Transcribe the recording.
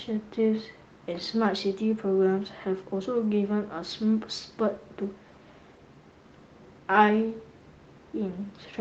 initiatives and smart city programs have also given a spurt to I in